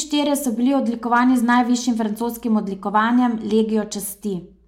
štirje so bili odlikovani z najvišjim francoskim odlikovanjem, legijo časti.